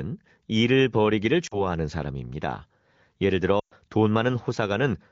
일을 벌이기를 좋아하는 사람입니다. 예를 들어 돈 많은 호사가는